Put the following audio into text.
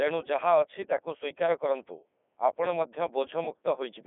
ତେଣୁ ଯାହା ଅଛି ତାକୁ ସ୍ୱୀକାର କରନ୍ତୁ, ଆପଣ ମଧ୍ୟ ବୋଝମୁକ୍ତ ହୋଇଯିବେ